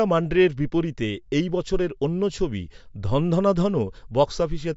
মান্ড্রে’র বিপরীতে এই বছরের অন্য ছবি ‘ধন ধনা ধন’ ও বক্স অফিসে